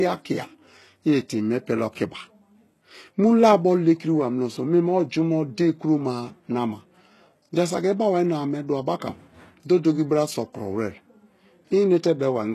okiba mulabo lekiriba mineso meme o jumo dēi kuroma nama jasaki i baba namame dua bakam dokidoki bra so kurowere i inate̠ beba ingwa